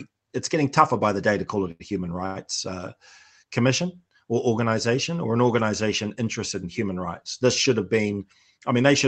it's getting tougher by the day to call it a human rights uh, commission or organization or an organization interested in human rights. This should have been, I mean, they should